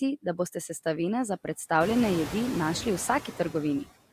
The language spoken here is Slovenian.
da boste sestavine za predstavljene jedi našli v vsaki trgovini!